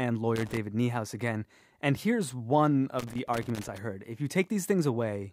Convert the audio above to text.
and lawyer David Niehaus again. And here's one of the arguments I heard. If you take these things away,